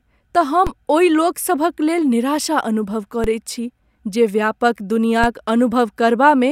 तऽ हम ओहि लोकसभक लेल निराशा अनुभव करैत छी जे व्यापक दुनियाक अनुभव करबामे